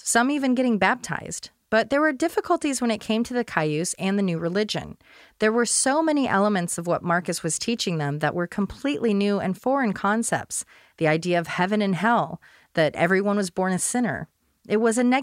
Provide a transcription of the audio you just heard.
some even getting baptized. But there were difficulties when it came to the Cayuse and the new religion. There were so many elements of what Marcus was teaching them that were completely new and foreign concepts the idea of heaven and hell, that everyone was born a sinner. It was a